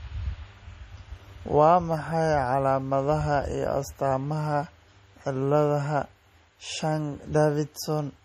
Waa maxay calaamadaha iyo astaamaha cillada Chang Davidson